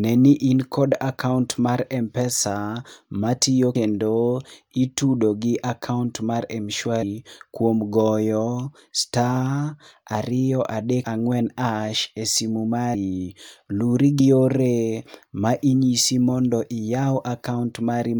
ne ni in kod account mar mpesa matiyo kendo itudo gi account mar mshwari kuom goyo *234# simu mari, luri gi yore mainyisi mondo iyaw account mari